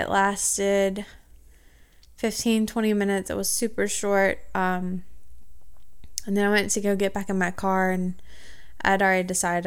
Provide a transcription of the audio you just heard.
It lasted 15, 20 minutes. It was super short. Um, and then I went to go get back in my car, and I'd already decided